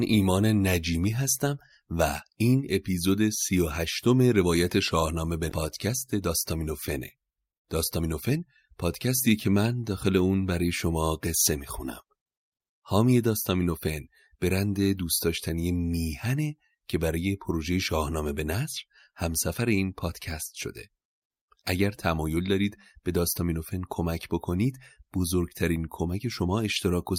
ایمان نجیمی هستم و این اپیزود سی و هشتم روایت شاهنامه به پادکست داستامینوفنه داستامینوفن پادکستی که من داخل اون برای شما قصه میخونم حامی داستامینوفن برند دوست داشتنی میهنه که برای پروژه شاهنامه به نصر همسفر این پادکست شده اگر تمایل دارید به داستامینوفن کمک بکنید بزرگترین کمک شما اشتراک